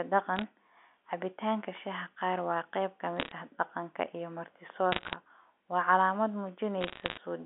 dhaqan. Cabitanka shaaha qar wa qeyb kamid ah dhaqanka iyo marti sorka wa calamad mujineyso